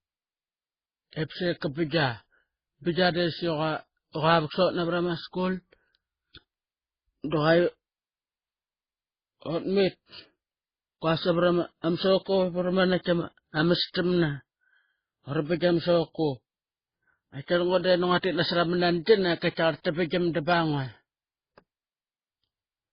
ep sika bingia. Bingia de seka vuksot navarama school du qua savarama soku. Ura manait tama amastamna, ura bigiam tama soku. Qataqarl ngua de ngua tit nasaram nangi na ip qataqarl ta bigim da ba ngua.